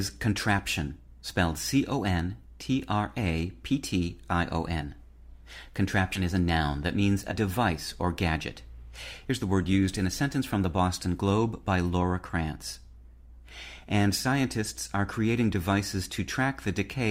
is contraption spelled C O N T R A P T I O N. Contraption is a noun that means a device or gadget. Here's the word used in a sentence from the Boston Globe by Laura Krantz. And scientists are creating devices to track the decay